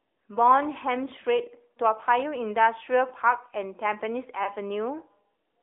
Bonham Street Toa Payoh Industrial Park and Tampines Avenue